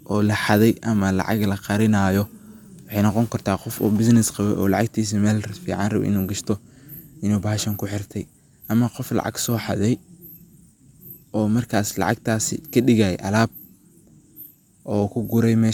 laxaday ama lacag laqarinayo. Wexey noqoni karta qof oo business rawo oo lacagtisa rawo in uu melfican gashto in uu bahashan kuxirte ama qof lacag soxade oo lacgtas kadigaye alaab oo kugurey